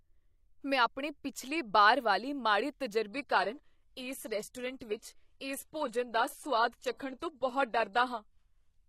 ਮੈਂ ਆਪਣੇ ਪਿਛਲੇ ਬਾਰ ਵਾਲੇ ਮਾੜੇ ਤਜਰਬੇ ਕਾਰਨ ਇਸ ਰੈਸਟੋਰੈਂਟ ਵਿੱਚ ਇਸ ਭੋਜਨ ਦਾ ਸੁਆਦ ਚੱਖਣ ਤੋਂ ਬਹੁਤ ਡਰਦਾ ਹਾਂ।